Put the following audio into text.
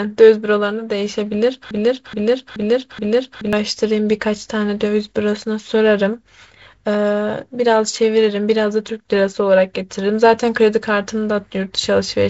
döviz bürolarında değişebilir. araştırayım birkaç tane döviz bürosuna sorarım. Ee, biraz çeviririm, biraz da Türk lirası olarak getiririm. Zaten kredi kartım da yurt dışı alışverişine